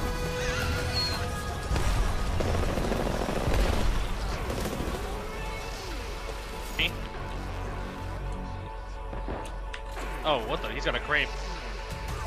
Oh, what the? He's got a grape. I